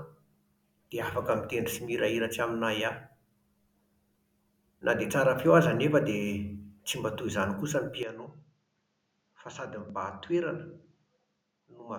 dia afaka mitendry sy mihirahira tsy amin'ahiahy. Na dia tsara feo aza anefa dia tsy mba toy izany kosa ny piano, fa sady mibahan-toerana, no